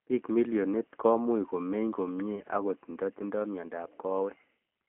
Piik millionit komuch kominy komnye angot ndatindoi mindap kawek